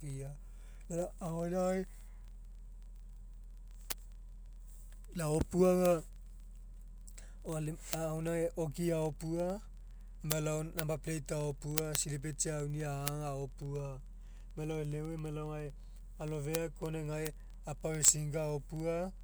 afia. Lau agoainagai laopua aga o agoainagai oki aopua amai alao number plate aopua silipetsi aunia agaga. Emai e'eleuai emak elao gae aloaifea conerai gae apa racing car aopua